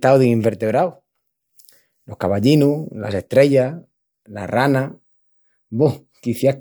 de invertebraus, los cavallinus, las estrellas, las ranas, bu, quiciás